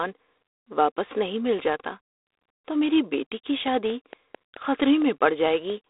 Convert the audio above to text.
واپس نہیں مل جاتا تو میری بیٹی کی شادی خطرے میں پڑ جائے گی۔